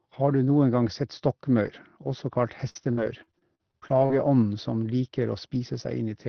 Har du noen gang sett stokkmaur , også kalt hestemaur, plageånden som liker å spise seg inn i